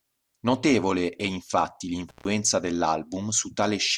Notevole è infatti l'influenza dell'album su tale